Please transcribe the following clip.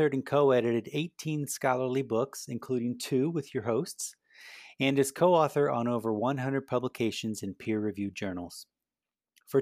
and co edited 18 scholarly books, including two with your hosts, and is co author on over 100 publications in peer reviewed journals. For